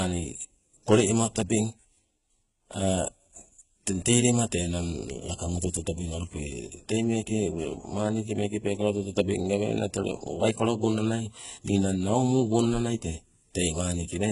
maani kole ema tabeng teng tei lema tee lakang oto oto tabeng alupe, tei meeke ule maani ke meeke oto oto tabeng gaweaingna tee ule waikalogo gonna ninang nau muu gonna nai tee, tei maani ke nee